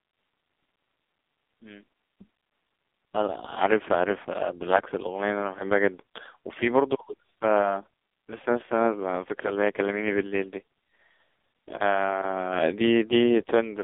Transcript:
مم. لا لا، عارفها عارفها بالعكس الاغنيه دي انا بحبها جدا وفي برضو لسه لسه لسه نازله على فكره اللي هي كلميني بالليل دي آه دي دي ترند